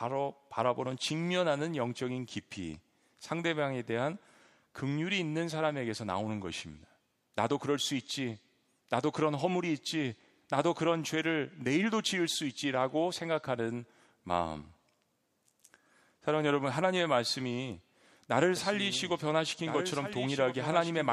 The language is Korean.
바로 바라보는 직면하는 영적인 깊이, 상대방에 대한 긍휼이 있는 사람에게서 나오는 것입니다. 나도 그럴 수 있지. 나도 그런 허물이 있지. 나도 그런 죄를 내일도 지을 수 있지라고 생각하는 마음. 사랑 여러분, 하나님의 말씀이 나를 살리시고 변화시킨 것처럼 동일하게 하나님의